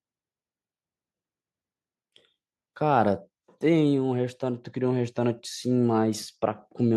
Cara, tem um restaurante, tu queria um restaurante sim, mas pra comer